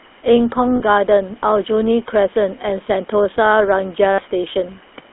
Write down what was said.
Eng Kong Garden Aljunied Crescent and Sentosa Ranger Station